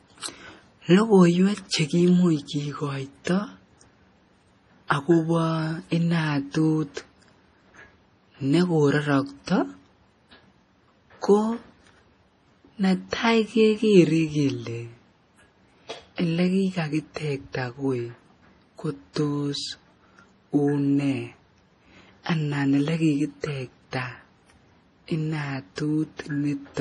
logoweek chegimuch kigoito agobo inatuut negororokto ko netai kegere kele elegigakitekta koii kotoss unee anan elegegakitekta inatut niton